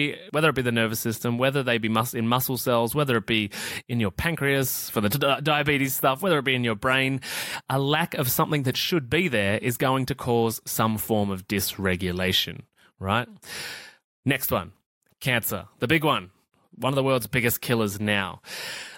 whether it be the nervous system, whether they be mus- in muscle cells, whether it be in your pancreas for the diabetes stuff, whether it be in your brain, a lack of something that should be there is going to cause some form of dysregulation, right? Next one cancer, the big one one of the world's biggest killers now.